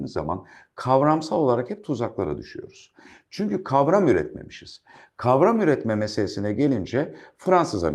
zaman kavramsal olarak hep tuzaklara düşüyoruz. Çünkü kavram üretmemişiz. Kavram üretme meselesine gelince Fransız'a